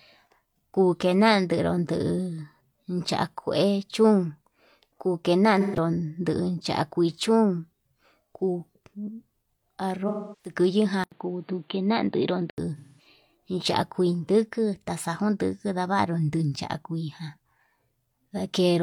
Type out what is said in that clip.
ukenandero duu cha'a kue chuu kun kukenankero duu cha kuii chún, kuu arroz ndukuyijan kutuu kinan nderó kuu ya'á kuii nduku xakundu chavaru nuun cha'a kuii jan, ndakenro